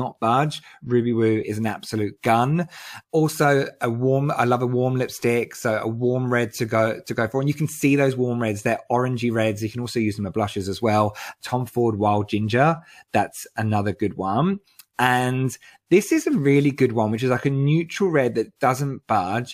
not budge, Ruby Woo is an absolute gun. Also, a warm. I love a warm lipstick. So a warm red to go to go for, and you can see those warm reds. They're orangey reds. You can also use them as blushes as well. Tom Ford Wild Ginger. That's another good one. And this is a really good one, which is like a neutral red that doesn't budge,